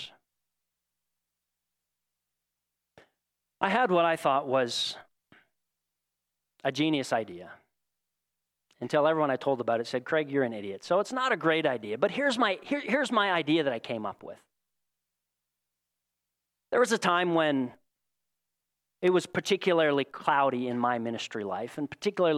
I had what I thought was a genius idea. Until everyone I told about it said, Craig, you're an idiot. So it's not a great idea, but here's my, here, here's my idea that I came up with. There was a time when it was particularly cloudy in my ministry life and particularly